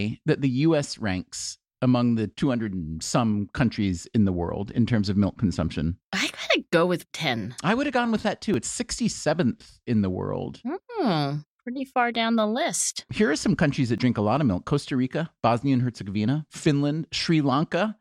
that the US ranks among the 200 some countries in the world in terms of milk consumption? I gotta go with 10. I would have gone with that too. It's 67th in the world. Mm pretty far down the list. Here are some countries that drink a lot of milk Costa Rica, Bosnia and Herzegovina, Finland, Sri Lanka.